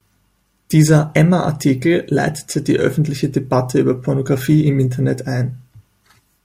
Dieser "Emma"-Artikel leitete die öffentliche Debatte über Pornografie im Internet ein.